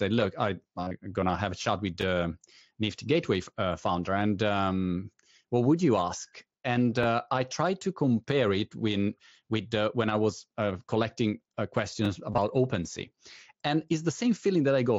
said, look, I I'm gonna have a chat with the Nifty Gateway founder, and um, what would you ask? And I tried to compare it when with when I was collecting questions about OpenSea, and it's the same feeling that i go